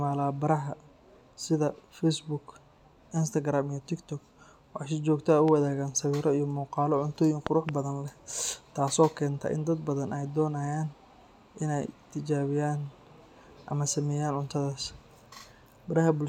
baraha sida Facebook, Instagram iyo TikTok waxay si joogto ah u wadaagaan sawirro iyo muuqaallo cuntooyin qurux badan leh, taas oo keenta in dad badan ay doonayaan inay tijaabiyaan ama sameeyaan cuntadaas. Baraha